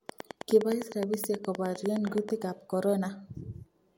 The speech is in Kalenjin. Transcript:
Kibois rabisiek koborien gutikab Corona